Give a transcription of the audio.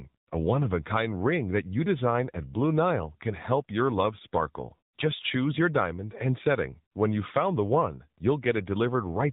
A one of a kind ring that you design at Blue Nile can help your love sparkle. Just choose your diamond and setting. When you've found the one, you'll get it delivered right